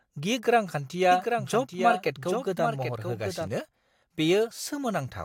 Gig रांखान्थिया जब मार्केटखौ गोदान महर होगासिनो, बेयो सोमोनांथाव!